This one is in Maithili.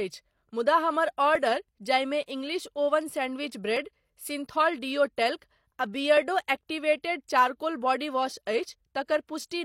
अछि मुदा हमर आर्डर जाहिमे English oven sandwich bread, Cinthol deo talc आ बियर्डो एक्टीवेटेड चारकोल बॉडीवॉश अछि तकर पुष्टि